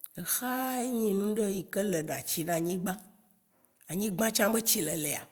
Éxa, ényi n'ɖé yiké léna tsi né anyigbã. Anyigbã tsã bé tsi léléa,